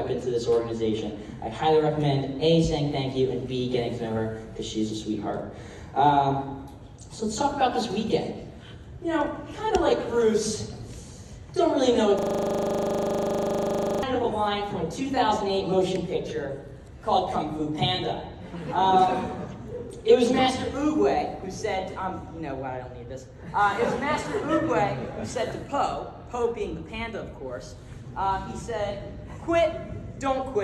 weapon to this organization. I highly recommend A, saying thank you, and B, getting to know her, because she's a sweetheart. Um, so let's talk about this weekend. You know, kind of like Bruce, don't really know what reminded of a line from a 2008 motion picture called Kung Fu Panda. Um, it was Master Oogway who said, um, you know what? I don't need this. Uh, it was Master Oogway who said to Po, Po being the panda, of course, uh, he said, quit, don't